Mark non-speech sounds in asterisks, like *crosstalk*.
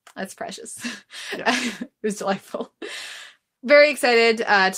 That's precious. Yeah. *laughs* it was delightful very excited uh,